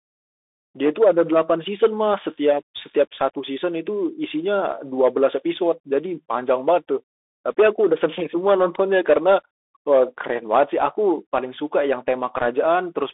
Dia itu ada 8 season, Mas. Setiap setiap satu season itu isinya 12 episode. Jadi panjang banget tuh. Tapi aku udah selesai semua nontonnya karena wah, keren banget sih. Aku paling suka yang tema kerajaan, terus